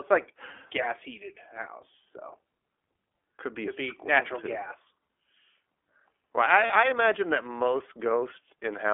it's like gas heated house, so could be could be natural too. gas. Well, I, I, imagine that most ghosts in house